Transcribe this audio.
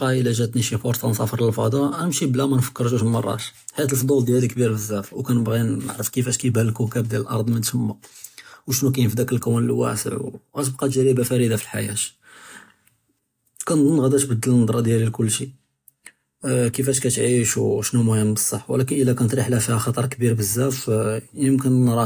יִלָא גַאתְנִי שִי פְרְסָה נְסַאפר לֶלְפֶצַאע גַאנְמְשִי בְּלַא מְנַפְּכֵּר זְוּז מְרַאת חִיַת לִפְצּוּל דִּיַאלִי כְּבִּיר בְּזַאף וְכַאנְבְּחִי נְשּׁוּף כִּיףַאש כִּיבָּאן כּוּכַּב אֶלְאַרְד דַּאִיר מִן תְּמָה וְשְׁנוּ כַּאִין פִּדָּאק אֶלְקוּן אֶלְוַאסְע, גַּאתְבְּקָא תַגְרִיבָה פְּרִידָה פִּלְחַיַאת וְכַנְצּוּן גַּדִי תִּתְבַּדַּל אֶלְנַּظְרָה דִּיַאלִי פִּכֻּלְשִי כִּיףַאש כִּתְעַיִש וְשְׁנוּ מֻהִים בְּصַّح, וְלָקִין אִיזָּא קָانַת רִיחְלָה פִּיהָ חָ'טַר כְּבִּיר בְּזַאף יְמְכֵּן רַאס